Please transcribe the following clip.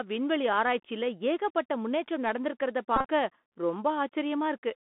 விண்வெளி ஆராய்ச்சில ஏகப்பட்ட முன்னேற்றம் நடந்திருக்கறத பாக்க ரொம்ப ஆச்சரியமா இருக்கு.